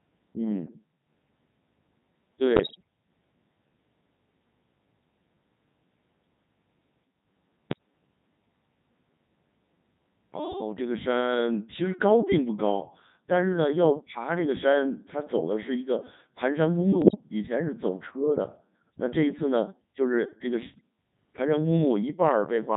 嗯，对。哦，这个山其实高并不高，但是呢，要爬这个山，它走的是一个盘山公路，以前是走车的，那这一次呢，就是这个是盘山公路一半儿被划